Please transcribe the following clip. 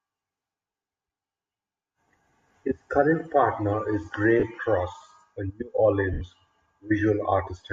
His current partner is Grey Cross, a New Orleans visual artist